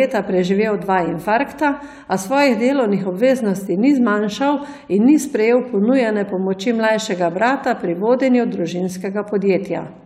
leta preživel dva infarkta, a svojih delovnih obveznosti ni zmanjšal in ni sprejel ponujene pomoči mlajšega brata pri vodenju družinskega podjetja.